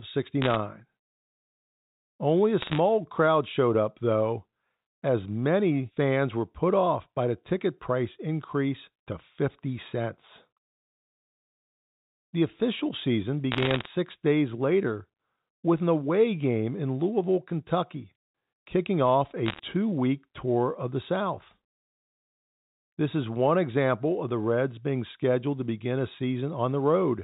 69. Only a small crowd showed up, though, as many fans were put off by the ticket price increase to 50 cents. The official season began six days later with an away game in Louisville, Kentucky, kicking off a two week tour of the South. This is one example of the Reds being scheduled to begin a season on the road.